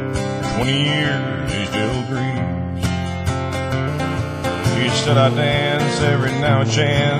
20 years, still grieves. He said, I dance every now and chance